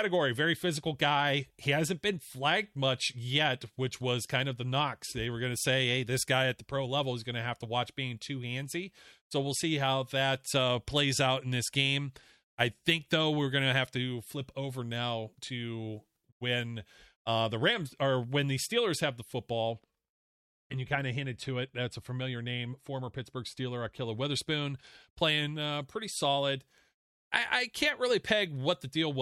category, very physical guy. He hasn't been flagged much yet, which was kind of the knocks. They were going to say, hey, this guy at the pro level is going to have to watch being too handsy. So we'll see how that uh, plays out in this game. I think, though, we're going to have to flip over now to when uh, the Rams or when the Steelers have the football. And you kind of hinted to it. That's a familiar name, former Pittsburgh Steeler Ahkello Witherspoon, playing uh, pretty solid. I, I can't really peg what the deal